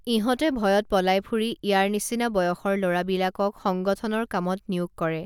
ইহঁতে ভয়ত পলাই ফুৰি ইয়াৰ নিচিনা বয়সৰ লৰাবিলাকক সংগঠনৰ কামত নিয়োগ কৰে